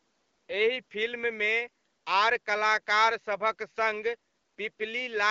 एहि फिल्ममे आर कलाकारसभक सङ्ग पीपली